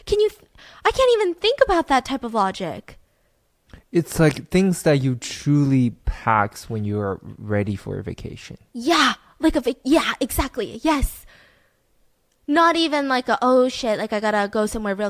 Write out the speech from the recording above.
can you th- I can't even think about that type of logic. It's like things that you truly pack when you are ready for a vacation. Yeah, like a va- yeah, exactly. Yes. Not even like a oh shit, like I got to go somewhere real